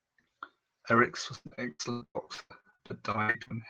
Eryx was an excellent boxer but died when